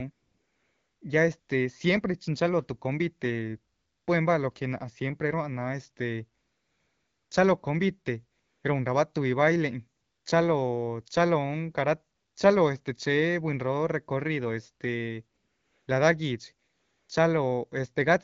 este siempre chin chalóho tuhbi convite buenbah lo que náac siempre ruáhan náh este chalóho convite ruhunrabah. tuhbi bailen chalóhon garatih chalóho chéhe bwín róho recorrido este, ladah guihdxi chalóho este